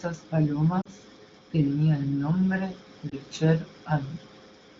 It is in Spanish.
esas palomas tenía el nombre de Cher Ami.